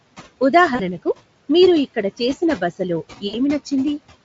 ఉదాహరణకు, మీరు ఇక్కడ చేసిన బసలో ఏమి నచ్చింది?